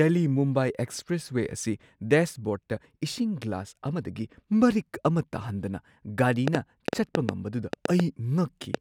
Delhi -Mumbai expressway ꯑꯁꯤ ꯗꯦꯁꯕꯣꯔꯗꯇ ꯏꯁꯤꯡ ꯒꯤꯂꯥꯁ ꯑꯃꯗꯒꯤ ꯃꯔꯤꯛ ꯑꯃ ꯇꯥꯍꯟꯗꯅ ꯒꯥꯔꯤꯅ ꯆꯠꯄ ꯉꯝꯕꯗꯨꯗ ꯑꯩ ꯉꯛꯈꯤ꯫